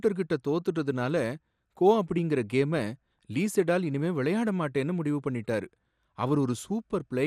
தோத்துட்டதுனால "Go" அப்படிங்கற கேமை Lee Sedol இனிமேல் விளையாட மாட்டேன்னு முடிவு பண்ணிட்டாரு. அவர் ஒரு சூப்பர்